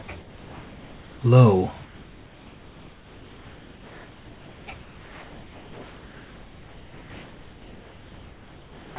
low.